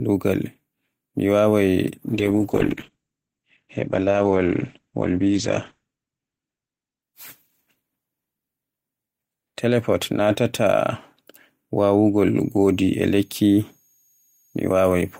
luugal, mi waawata ɗaɓugol heɓa laawol walla visa. Teleport naatata waawugol ngoodi e lekki, mi waawi fow!